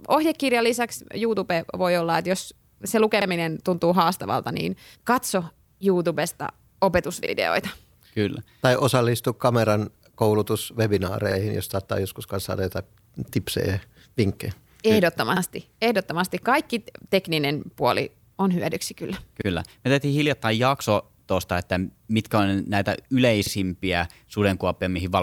ohjekirja lisäksi YouTube voi olla, että jos se lukeminen tuntuu haastavalta, niin katso YouTubesta opetusvideoita. Kyllä. Tai osallistu kameran koulutuswebinaareihin, jos saattaa joskus kanssa saada jotain tipsejä, vinkkejä. Ehdottomasti, ehdottomasti. Kaikki tekninen puoli on hyödyksi kyllä. Kyllä. Me tehtiin hiljattain jakso tuosta, että mitkä on näitä yleisimpiä sudenkuoppia, mihin